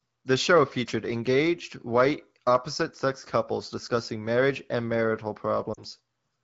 The show featured engaged white, opposite-sex couples discussing marriage and marital problems.